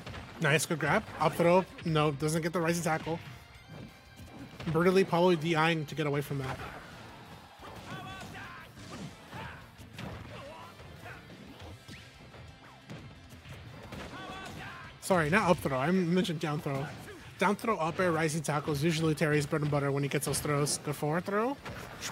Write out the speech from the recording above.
Nice, good grab. Up throw. No, doesn't get the rising tackle. Brutally probably DIing to get away from that. Sorry, not up throw. I mentioned down throw. Down throw, up air, rising tackles. Usually Terry's bread and butter when he gets those throws. Good forward throw.